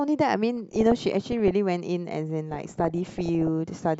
only that I mean you know she actually really went in as in like study field to